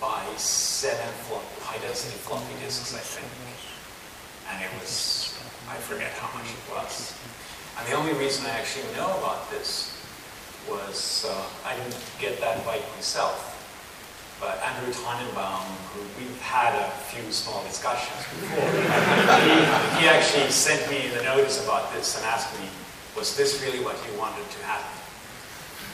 buy seven high-density floppy disks, I think. And it was, I forget how much it was. And the only reason I actually know about this was uh, I didn't get that Byte myself but Andrew Tanenbaum, who we've had a few small discussions before, he, he, actually sent me the notice about this and asked me, was this really what you wanted to happen?